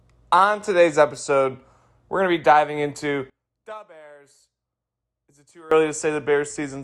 On today's episode, we're going to be diving into the Bears. Is it too early to say the Bears season's